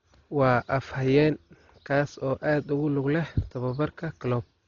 Waa af-hayeen, kaasoo aad ugu lug leh tababarka Klopp.